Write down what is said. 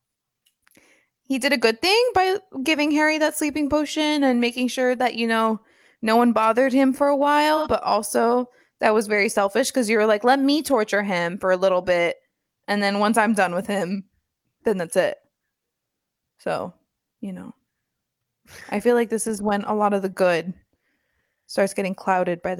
he did a good thing by giving Harry that sleeping potion and making sure that you know no one bothered him for a while, but also that was very selfish because you were like, let me torture him for a little bit. And then once I'm done with him, then that's it. So, you know, I feel like this is when a lot of the good starts getting clouded by